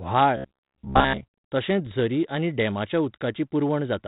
व्हाळ, बांय तशेंच झरी आनी डॅमाच्या उदकाची पुरवण जाता.